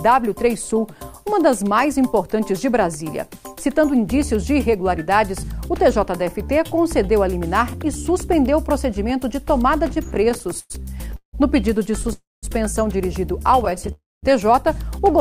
W3 Sul, uma das mais importantes de Brasília. Citando indícios de irregularidades, o TJDFT concedeu a liminar e suspendeu o procedimento de tomada de preços. No pedido de suspensão dirigido ao STJ, o